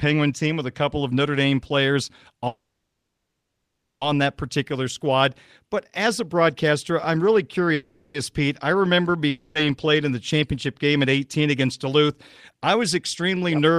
Penguin team with a couple of Notre Dame players on that particular squad. But as a broadcaster, I'm really curious, Pete. I remember before Dame played in the championship game at 18 against Duluth, I was extremely yep.